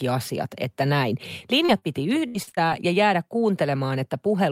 asiat, että näin. Linjat piti yhdistää ja jäädä kuuntelemaan, että puhelut